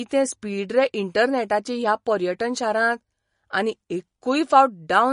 कितें स्पीड रे इंटरनॅटाची ह्या पर्यटन शारांत, आनी एक्कूय फावट डावन